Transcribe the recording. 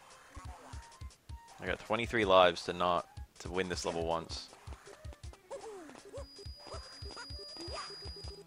I got 23 lives to not to win this level once.